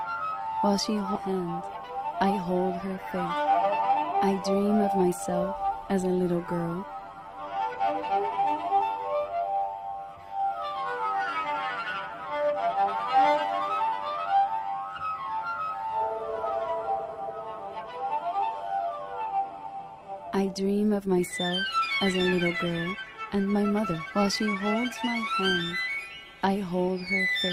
while she holds hand I hold her faith. I dream of myself as a little girl. I dream of myself as a little girl and my mother. While she holds my hand, I hold her